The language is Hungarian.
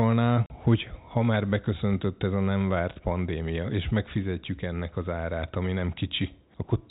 hogy ha már beköszöntött ez a nem várt pandémia, és megfizetjük ennek az árát, ami nem kicsi, akkor